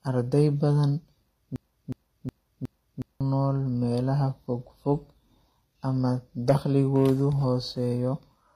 Arday badan, nool meelaha fogfog ama dakhligoodu hooseeyo,